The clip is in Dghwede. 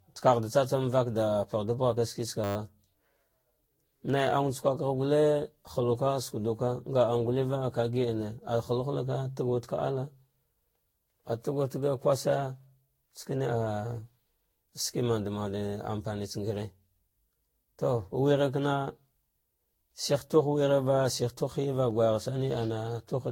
kaghada tsatsam kahda pag da pag pagha skiki saka nau angh tsu kwakgh gulle hukuja sukduwka nga anghu gukkva waina k ka giahne ah halu halva va ala va atada alar ah tasu taje kwasuya skea ske manda mante am fanetsa ngare to wera vana shihe duh wure va shihe tuh hiyava nuana tu ha